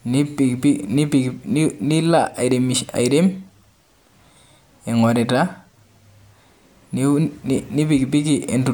nilo airem ing'orita nipikipiki